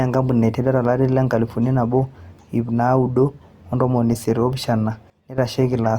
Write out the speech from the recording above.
enkampuni naiterua to larri le nkalifu nabo ip naudo o ntomoni isiet oopishana, neitasheki ilaasak